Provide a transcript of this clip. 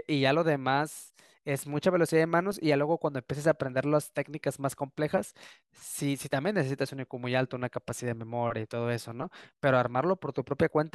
y ya lo demás es mucha velocidad de manos. Y ya luego cuando empieces a aprender las técnicas más complejas, sí, sí también necesitas un IQ muy alto, una capacidad de memoria y todo eso, ¿no? Pero armarlo por tu propia cuenta